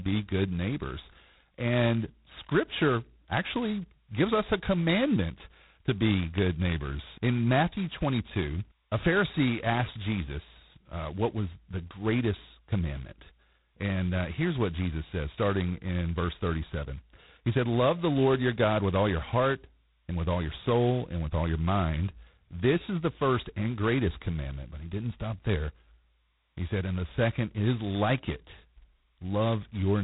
be good neighbors and scripture actually gives us a commandment to be good neighbors in matthew 22 a pharisee asked jesus uh, what was the greatest commandment and uh, here's what jesus says starting in verse 37 he said love the lord your god with all your heart and with all your soul and with all your mind this is the first and greatest commandment, but he didn't stop there. He said, and the second is like it love your